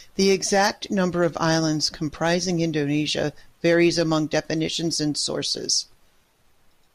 The exact number of islands comprising Indonesia varies among definitions and sources.